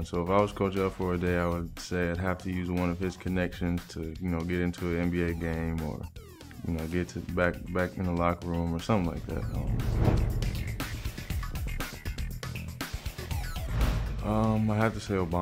So if I was Coach L for a day, I would say I'd have to use one of his connections to, you know, get into an NBA game or, you know, get to back back in the locker room or something like that. Um, um I have to say Obama